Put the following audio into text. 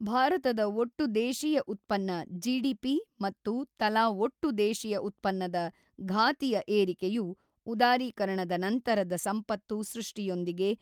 ಭಾರತದ ಒಟ್ಟು ದೇಶೀಯ ಉತ್ಪನ್ನ ಜಿಡಿಪಿ ಮತ್ತು ತಲಾ ಒಟ್ಟು ದೇಶೀಯ ಉತ್ಪನ್ನದ ಘಾತಿಯ ಏರಿಕೆಯು ಉದಾರೀಕರಣದ ನಂತರದ ಸಂಪತ್ತು ಸೃಷ್ಟಿಯೊಂದಿಗೆ